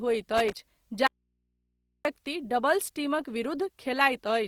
होइत अछि व्यक्ति डबल्स टीमक विरूद्ध खेलायत अछि।